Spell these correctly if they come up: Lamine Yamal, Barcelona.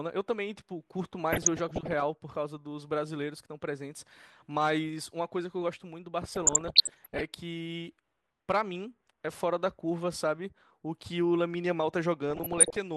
Eu também, tipo, curto mais ver os jogos do Real por causa dos brasileiros que estão presentes, mas uma coisa que eu gosto muito do Barcelona é que pra mim, é fora da curva, sabe? O que o Lamine Yamal tá jogando, o moleque é